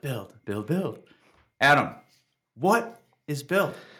build, build, build. Adam, what is build?